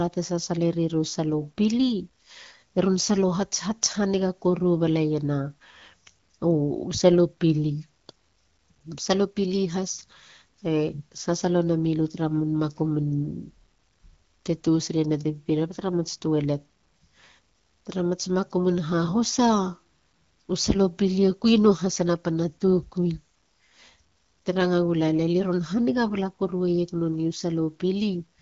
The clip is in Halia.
te sasalo na men lu tra man makum te totos ria na te pipi ria. ba mats tuelet. tra mats makumin hahusa, u salo pili e kui nua hasina pana tokui. Te ranga ggula lia. lia leron haniga baleiegu salo pili